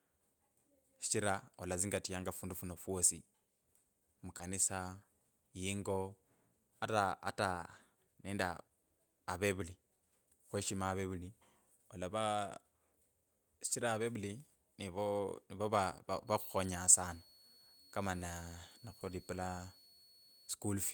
shichira alasingatianga fundu funo fwosi mukanisa yingo, hayaa aa avevuli khueshima avevuli olavaa shichira avevuli nivo vakhukhonyaa sana kama okhukhulipila school